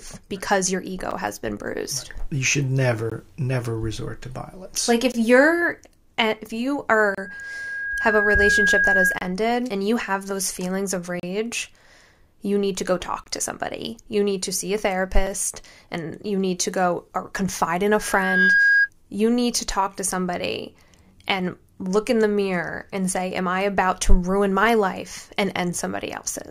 because your ego has been bruised. You should never, never resort to violence. Like if you're, eh, if you are have a relationship that has ended and you have those feelings of rage, you need to go talk to somebody. You need to see a therapist and you need to go or confide in a friend. You need to talk to somebody and look in the mirror and say, Am I about to ruin my life and end somebody else's?